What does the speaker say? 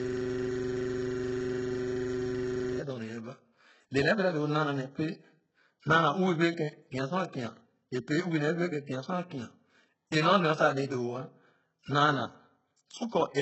ẽ do-nya ba le nee bega do naana ne pẽẽ naana ugo bee kai kia sor a kie ẽ-nor a. Mu sa a CEE doo-woa naana su ko ere